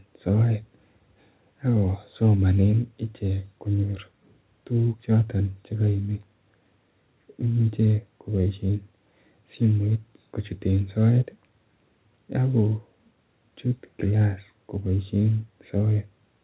soet akosomane ichek konyor tukuk choton chikaimi imuchei koboishe simoit kochuten soet akochut kilass koboishe soet